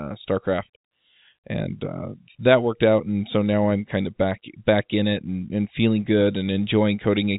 uh, StarCraft, and uh, that worked out. And so now I'm kind of back back in it and, and feeling good and enjoying coding